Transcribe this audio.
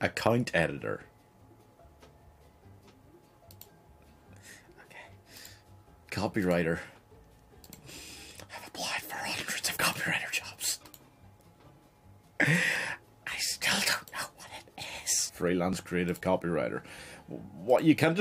Account editor. Okay. Copywriter. freelance creative copywriter. What you can't